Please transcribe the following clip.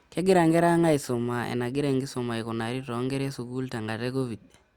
Kegira nkera ang' aisuma? Enegira enkisuma aikunari toonkera esukuul tenkata e Covid